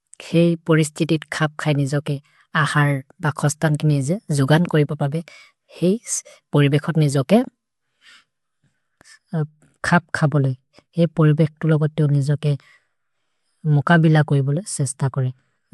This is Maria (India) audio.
खेइ परिस्तितित् खप् खै निजोके अहर् ब खस्तन् किन् निजे जुगन् कोइ बबबे ही परिबेखत् निजोके खप् खबोले ही परिबेखत् तोलो ब तेओ निजोके मुकबिल कोइ बोले सेश्त कुरे।